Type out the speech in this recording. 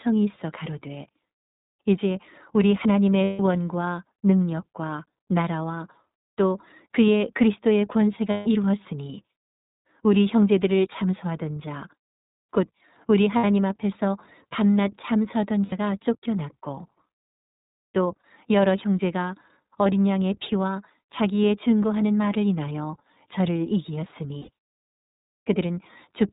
음성이 있어 가로되 이제 우리 하나님의 구원과 능력과 나라와 또 그의 그리스도의 권세가 이루었으니 우리 형제들을 참소하던 자 곧 우리 하나님 앞에서 밤낮 참소하던 자가 쫓겨났고 또 여러 형제가 어린 양의 피와 자기의 증거하는 말을 인하여 저를 이기었으니 그들은